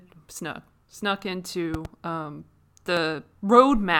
snuck, snuck into um, the roadmap